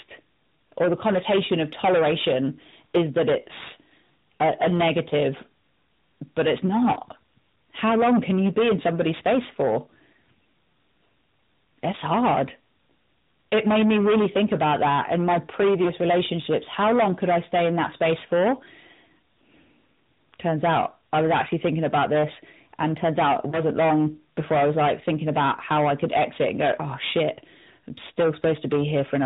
or the connotation of toleration is that it's a, a negative but it's not. How long can you be in somebody's space for? It's hard. It made me really think about that in my previous relationships. How long could I stay in that space for? Turns out I was actually thinking about this, and turns out it wasn't long before I was like thinking about how I could exit and go, oh shit, I'm still supposed to be here for another